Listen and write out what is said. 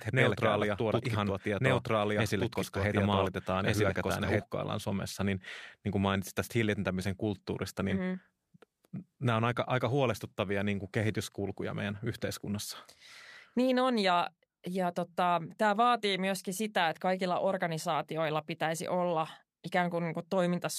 he pelkäävät tuoda ihan neutraalia tutkittua tietoa esille, koska heitä maalitetaan ja hyökätään ja uhkaillaan somessa. Niin, niin kuin mainitsit tästä hiljentämisen kulttuurista, niin mm. nämä on aika, aika huolestuttavia niin kuin kehityskulkuja meidän yhteiskunnassa. Niin on ja ja tota, tämä vaatii myöskin sitä, että kaikilla organisaatioilla pitäisi olla ikään kuin, niin kuin